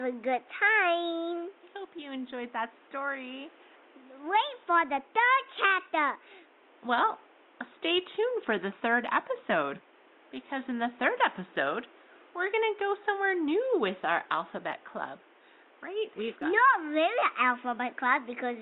a good time. I hope you enjoyed that story. Wait for the third chapter. Well, stay tuned for the third episode because in the third episode, we're going to go somewhere new with our alphabet club. Right? We've got Not really alphabet club because